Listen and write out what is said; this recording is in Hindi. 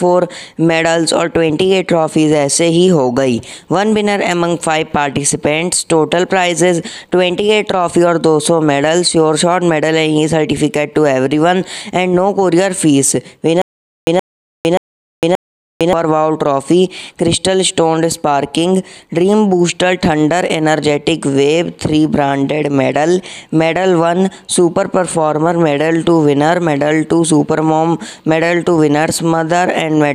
फोर मेडल्स और 28 ट्रॉफीज़ ऐसे ही हो गई one winner among five participants total prizes 28 trophy और 200 मेडल्स श्योर शॉर्ट मेडल है ये certificate to one and no courier fees winner super bowl trophy crystal stone sparking dream booster thunder energetic wave three branded side medal medal one super performer medal to winner medal two super mom medal to winners mother and